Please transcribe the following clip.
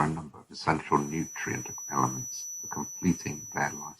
a number of essential nutrient elements for completing their life